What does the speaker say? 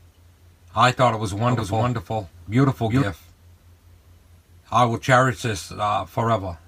I thought it was wonderful. Beautiful gift. I will cherish this uh, forever.